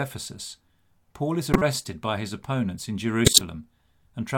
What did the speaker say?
Ephesus, Paul is arrested by his opponents in Jerusalem and